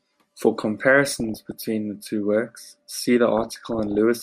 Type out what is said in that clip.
For comparisons between the two works, see the article on Lewis